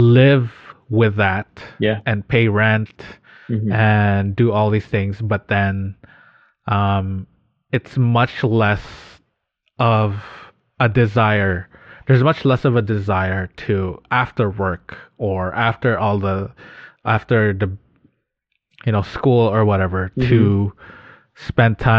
live with that yeah. and pay rent mm-hmm. and do all these things but then um, it's much less of a desire there's much less of a desire to after work or after all the after the you know school or whatever mm-hmm. to spend